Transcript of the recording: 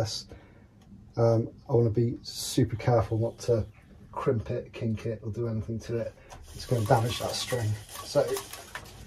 this. Um, I want to be super careful not to crimp it, kink it, or do anything to it. It's going to damage that string. So